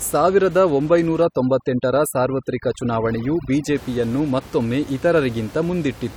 ಸಾವಿರದ ಒಂಬೈನೂರ ತೊಂಬತ್ತೆಂಟರ ಸಾರ್ವತ್ರಿಕ ಚುನಾವಣೆಯು, ಬಿಜೆಪಿಯನ್ನು ಮತ್ತೊಮ್ಮೆ ಇತರರಿಗಿಂತ ಮುಂದಿಟ್ಟಿತ್ತು.